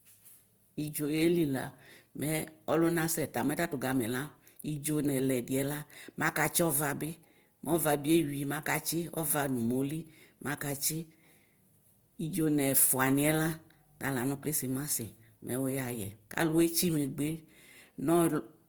idzoyɛ la mɛ ɔlʋna asɛta mɛ tatʋ gamɛ la idzo nɛlɛdiɛ la mɔkatsi ɔvabi ɔvabi ewi makatsi ɔva nʋmoli meikatsi idzonɛƒʋaniɛ la tala nʋ krisimasi mɛ wʋyayɛ kalʋ we tsimegbe nɔlʋ